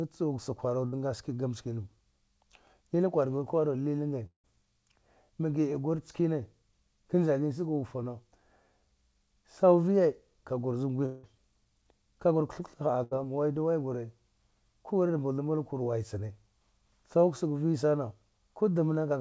na wsa kwara wuda aska gma niekeneva nina kwara kura kha lilinge ma gida gwre niekene azkga ufane, sau viya ka girre ju ngwhiya, ka girre kethu ketha ghɗaka, ma wa duwe waya, ku wiye da mbulda mbula kura waya china ka sau sau viye sina ko dmne ka